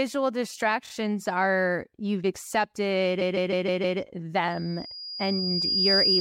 visual distractions are you've accepted them and you're